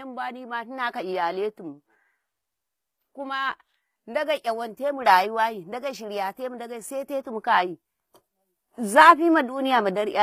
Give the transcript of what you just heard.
memand mbadi mah'ina ka iyaletum kuma Ndage 'yawantemu rayawaiyi, Ndagei shiryatemu, Ndagei setetimukayi, zafima duniyama dar'ya'yam